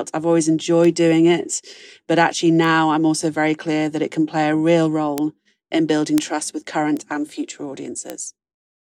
I've always enjoyed doing it. But actually, now I'm also very clear that it can play a real role in building trust with current and future audiences.